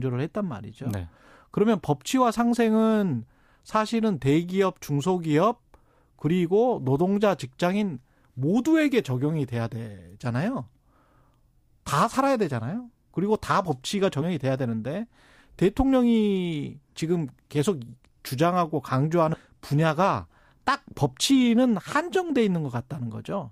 했단 말이죠. 네. 그러면 법치와 상생은 사실은 대기업, 중소기업 그리고 노동자, 직장인 모두에게 적용이 돼야 되잖아요. 다 살아야 되잖아요. 그리고 다 법치가 적용이 돼야 되는데 대통령이 지금 계속 주장하고 강조하는 분야가 딱 법치는 한정돼 있는 것 같다는 거죠.